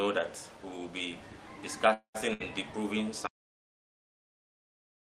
know that we will be discussing and deproving some